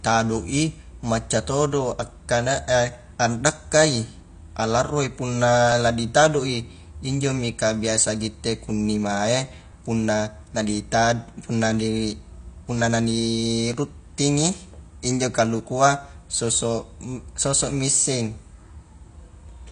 ditado i macca todo akkada addakkai, a larroi punna la ditado i injomi kabiasa kitte kunni mae punna na di punna la di ruttingi injo kalua, soso'- soso'mi isseng